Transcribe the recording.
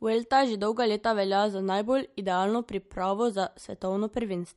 Vuelta že dolga leta velja za najbolj idealno pripravo za svetovno prvenstvo.